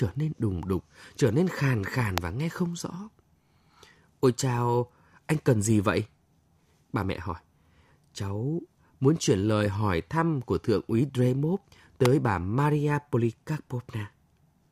trở nên đùng đục, trở nên khàn khàn và nghe không rõ. Ôi chào, anh cần gì vậy? Bà mẹ hỏi. Cháu muốn chuyển lời hỏi thăm của Thượng úy Dremov tới bà Maria Polikarpovna.